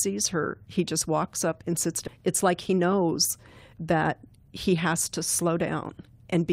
sees her, he just walks up and sits down It's like he knows that he has to slow down and be